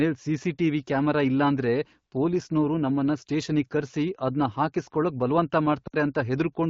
CCTV. Camera ಇಲ್ಲಾಂದ್ರೆ ಪೊಲೀಸ್ನೋರು ನಮ್ಮನ್ನ ಸ್ಟೇಷನ್ನಿಗ್ ಕರ್ಸಿ ಅದ್ನ ಹಾಕಿಸ್ಕೊಳಕ್ ಬಲ್ವಂತ ಮಾಡ್ತಾರೆ ಅಂತ ಹೆದ್ರುಕೊಂಡು